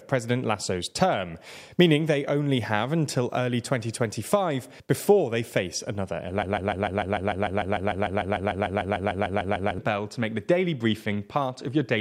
President Lasso's term, meaning they only have until early 2025 before they face another election. bell to make the daily briefing part of your daily